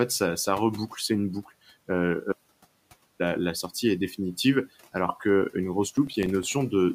fait, ça, reboucle, c'est une boucle. Euh, la, sortie est définitive, alors qu'une grosse loop, il y a une notion de,